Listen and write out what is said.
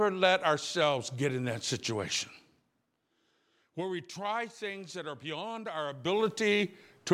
let ourselves get in that situation where we try things that are beyond our ability to